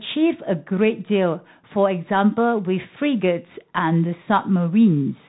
achieved a great deal for example with frigates and the submarines